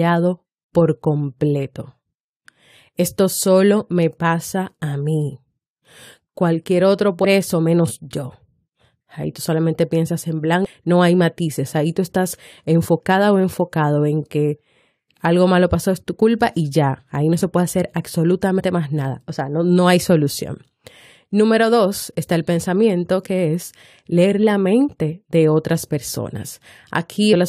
fallado por completo. Esto solo me pasa a mí. Cualquier otro puede eso menos yo. Ahí tú solamente piensas en blanco no hay matices, ahí tú estás enfocada o enfocado en que algo malo pasó, es tu culpa y ya, ahí no se puede hacer absolutamente más nada, o sea, no, no hay solución. Número dos está el pensamiento, que es leer la mente de otras personas. Aquí las